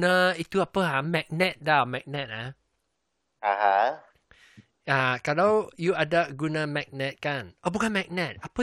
guna Itu apa ha? Magnet dah Magnet ah. Aha. Ah, ya, kalau you ada guna magnet kan Oh bukan magnet Apa